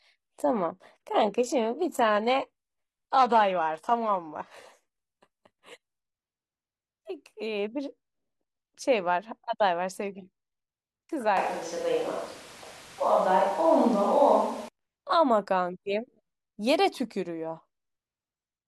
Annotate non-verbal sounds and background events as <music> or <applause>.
Tamam. Kanka şimdi bir tane aday var tamam mı? <laughs> İlk, e, bir şey var, aday var sevgili kız arkadaş adayım var. Bu aday 10'da 10 ama kanki yere tükürüyor.